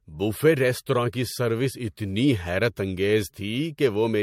buffet restaurant کی service اتنی حیرت انگیز تھی کہ وہ میری